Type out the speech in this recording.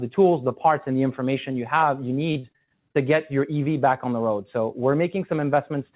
the tools, the parts, and the information you have you need to get your EV back on the road. So we're making some investments